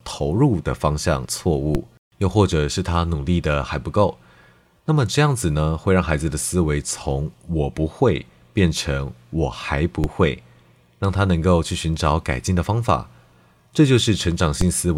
投入的方向错误，又或者是他努力的还不够。那么这样子呢，会让孩子的思维从我不会变成我还不会，让他能够去寻找改进的方法。这就是成长性思